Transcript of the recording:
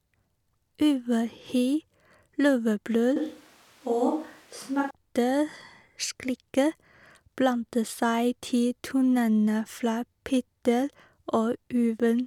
Ulvehyl, løvebrøl og smerteskrik blandet seg til tonene fra "Peter og Ulven".